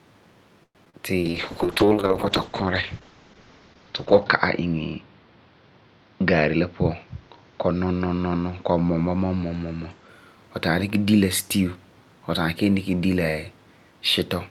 ti fu kotuulega la ta kuri ti fu kɔ'ɔm ka’ɛ iŋɛ gaari la puan kɔ’ɔm num num mɔm mɔm. Fu ta'am dikɛ di la stew, fu ta'am kelum dikɛ di la shito.